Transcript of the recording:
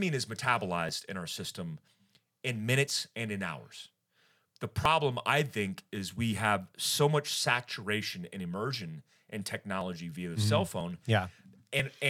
is metabolized in our system in minutes and in hours. The problem, I think, is we have so much saturation and immersion in technology via the mm. cell phone. Yeah. And